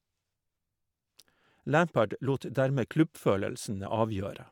Lampard lot dermed klubbfølelsene avgjøre.